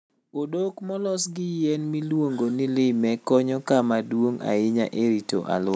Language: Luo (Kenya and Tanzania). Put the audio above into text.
Odok molos gi yien miluongo ni lime konyo kama duong' ahinya e rito